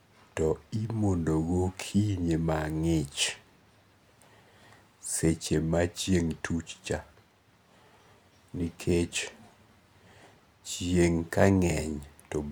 to imondo gokinyi mangi'ch seche machieng' tuchcha nikech chieng' kange'ny to